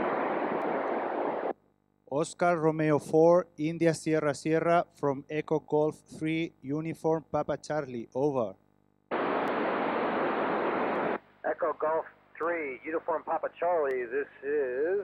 Oscar Romeo 4, India Sierra Sierra from Echo Golf 3, Uniform Papa Charlie. Over. Echo Golf 3, Uniform Papa Charlie. This is